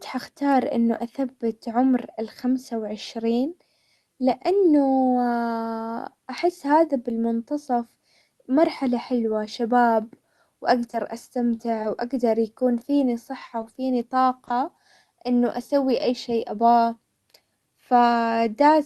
حختار انه اثبت عمر الخمسة وعشرين لانه احس هذا بالمنتصف، مرحلة حلوة، شباب واقدر استمتع واقدر يكون فيني صحة وفيني طاقة انه اسوي اي شي ابغاه، فدا